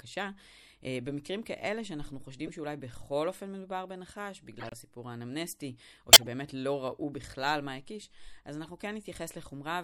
אה, במקרים כאלה שאנחנו חושדים שאולי בכל אופן מדובר בנחש, בגלל הסיפור האנמנסטי, או שבאמת לא ראו בכלל מה הקיש, אז אנחנו כן נתייחס לחומרה